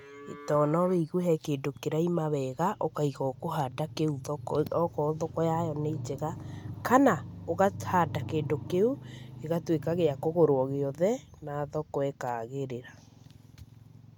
Tondũ no wĩigue he kĩndũ kĩraima wega, ũkaiga kũhanda kĩu okorwo thoko yayo nĩ njega, kana ũkahanda kĩndũ kĩu gĩgatuĩka gĩa kũgũrwo gĩothe na thoko ĩkagĩrĩra.